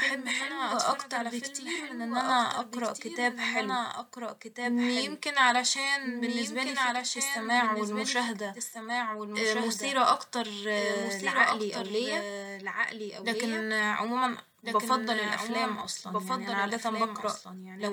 احب ان انا اتفرج على فيلم حلو اكتر بكتير من ان انا اقرا كتاب حلو يمكن علشان باللنسبالي فكرة السماع والمشاهدة مثيرة اكتر لعقلي او ليا لكن عموما بفضل الافلام اصلا ، يعني انا